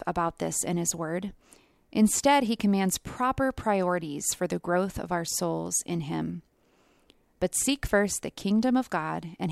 about this in His Word. Instead, He commands proper priorities for the growth of our souls in Him. But seek first the kingdom of God and